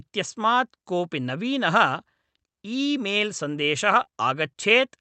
इत्यस्मात् कोपि नवीनः ई्मेल्सन्देशः आगच्छेत्